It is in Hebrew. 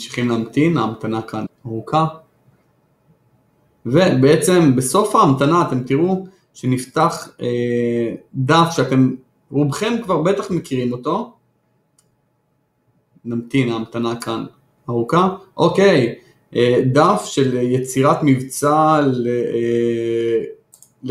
ממשיכים להמתין, ההמתנה כאן ארוכה, ובעצם בסוף ההמתנה אתם תראו שנפתח אה, דף שאתם רובכם כבר בטח מכירים אותו. נמתין, ההמתנה כאן ארוכה. אוקיי, אה, דף של יצירת מבצע ל, אה,